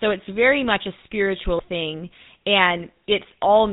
So it's very much a spiritualist thing and it's all